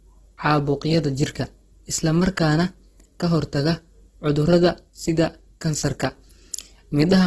cabuqyaada jirka isla markana ka hortaga cudhurada sitha kansarka miraha